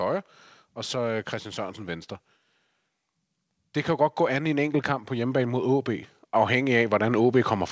højre. Og så øh, Christian Sørensen venstre. Det kan jo godt gå an i en enkelt kamp på hjemmebane mod AB, afhængig af, hvordan AB kommer fra start.